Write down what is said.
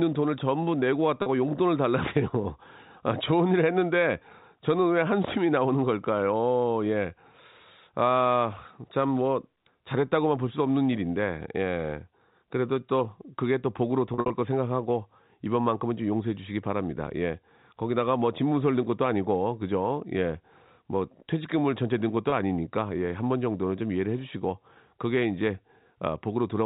돈을 전부 내고 왔다고 용돈을 달라네요. 아, 좋은 일 했는데 저는 왜 한숨이 나오는 걸까요? 어, 예. 아, 참 뭐 잘했다고만 볼 수 없는 일인데, 예. 그래도 또 그게 또 복으로 돌아올 거 생각하고 이번만큼은 좀 용서해 주시기 바랍니다. 예. 거기다가 뭐 집문서를 넣은 것도 아니고 그죠? 예. 뭐 퇴직금을 전체 넣은 것도 아니니까 예. 한 번 정도는 좀 이해를 해 주시고 그게 이제 아, 복으로